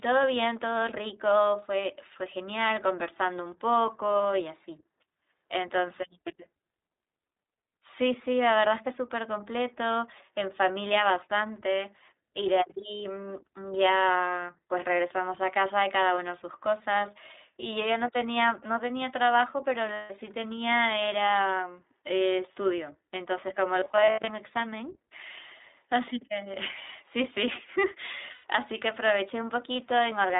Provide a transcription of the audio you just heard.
todo bien, todo rico, fue, fue genial, conversando un poco y así. Entonces, Sí, sí, la verdad es que es súper completo, en familia bastante, y de allí mm, ya pues regresamos a casa de cada uno sus cosas, y yo ya no tenía, no tenía trabajo, pero lo sí tenía era eh, estudio, entonces como el jueves tengo examen, así que sí, sí, así que aproveché un poquito en